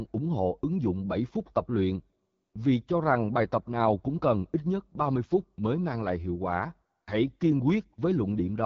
ủng hộ ứng dụng 7 phút tập luyện, vì cho rằng bài tập nào cũng cần ít nhất 30 phút mới mang lại hiệu quả, hãy kiên quyết với luận điểm